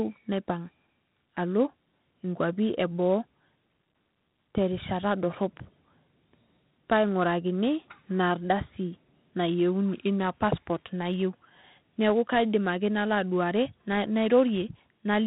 naipang alo nkwapi eboo terishata dorop pee aingurakini ina passport nayieu. neekiu kaidim ake nalo aduare